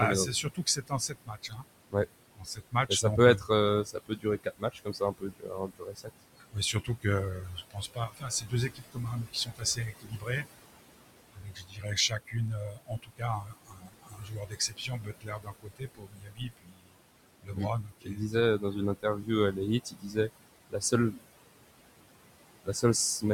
bah, c'est surtout que c'est en 7 matchs. Hein. Ouais. En 7 matchs. ça peut, euh, être, euh, ça peut durer 4 matchs, comme ça, un peu euh, durer 7. surtout que je pense pas. Enfin, c'est deux équipes quand même qui sont assez équilibrées, avec, je dirais, chacune, en tout cas, un, joueur d'exception, Butler d'un côté pour Miami, puis LeBron. Qui mm. il disait dans une interview à la il disait la seule. La seule